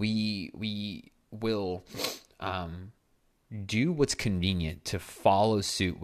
we we will um, do what's convenient to follow suit